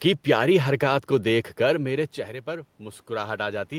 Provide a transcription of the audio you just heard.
کی پیاری حرکات کو دیکھ کر میرے چہرے پر مسکراہٹ آ جاتی ہے۔